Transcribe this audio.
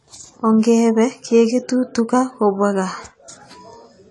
Ongepe keketu tuka kopwa kaa.